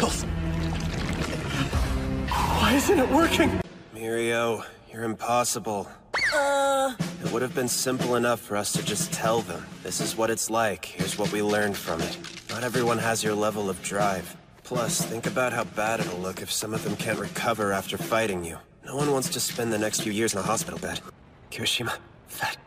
Why isn't it working? Mirio, you're impossible. Uh... It would have been simple enough for us to just tell them, this is what it's like, here's what we learned from it. Not everyone has your level of drive. Plus, think about how bad it'll look if some of them can't recover after fighting you. No one wants to spend the next few years in a hospital bed. Kirishima... Fat...